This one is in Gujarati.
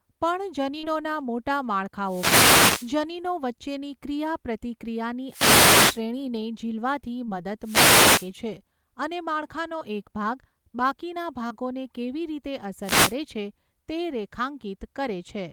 પણ જનીનોના મોટા માળખાઓમાં, જનીનો વચ્ચેની ક્રિયાપ્રતિક્રિયાની આખી શ્રેણીને ઝિલવાથી મદદ મળી શકે છે અને માળખાનો એક ભાગ બાકીના ભાગોને કેવી રીતે અસર કરે છે તે રેખાંકિત કરે છે.